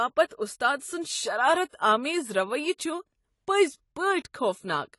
باپت استاد سنٛد شرارت آمیز رویہٕ چھ پٔزۍ پٲٹھۍ خوفناک۔